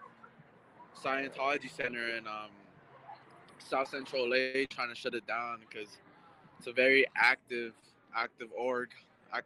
Scientology Center in um, South Central LA trying to shut it down because it's a very active active org,